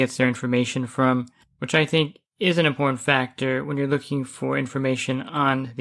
gets their information from, which I think is an important factor when you're looking for information on